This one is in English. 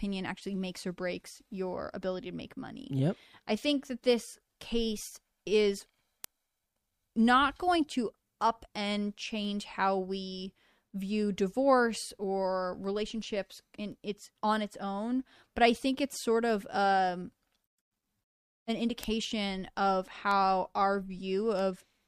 opinion actually makes or breaks your ability to make money. Yep. I think that this case is not going to upend change how we view divorce or relationships in it's on its own, but I think it's sort of um an indication of how our view of